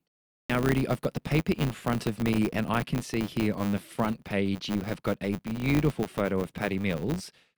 Now, Rudi, I've got the paper in front of me, and I can see here on the front page you have got a beautiful photo of Patty Mills.